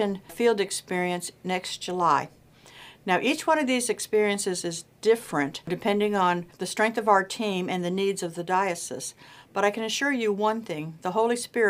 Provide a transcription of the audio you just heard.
Field Experience next July. Now, each one of these experiences is different depending on the strength of our team and the needs of the diocese. But I can assure you one thing the Holy Spirit